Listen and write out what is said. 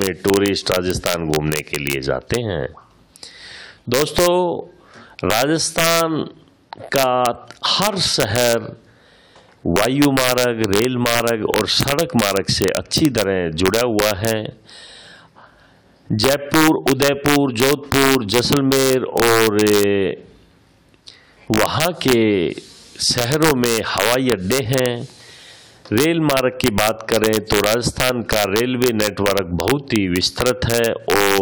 में टूरिस्ट राजस्थान घूमने के लिए जाते हैं दोस्तों राजस्थान का हर शहर वायु मार्ग रेल मार्ग और सड़क मार्ग से अच्छी तरह जुड़ा हुआ है जयपुर उदयपुर जोधपुर जैसलमेर और वहाँ के शहरों में हवाई अड्डे हैं रेल मार्ग की बात करें तो राजस्थान का रेलवे नेटवर्क बहुत ही विस्तृत है और